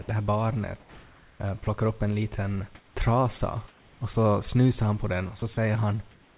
det här barnet eh, plockar upp en liten trasa och så snusar han på den och så säger han